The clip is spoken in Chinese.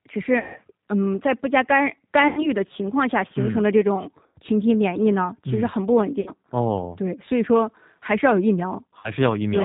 只是嗯，在不加干干预的情况下形成的这种群体免疫呢，其实很不稳定。哦，对。所以说，还是要有疫苗。还是要有疫苗。